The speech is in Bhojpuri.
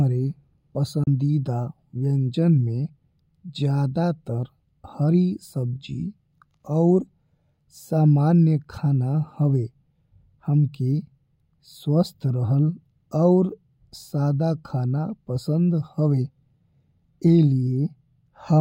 हमरे पसंदीदा व्यंजन में ज्यादातर हरी सब्जी और सामान्य खाना हवे। हमके स्वस्थ रहल और साधा खाना पसंद हवे, ए लिहाज़े